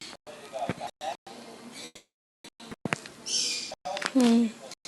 Hmm.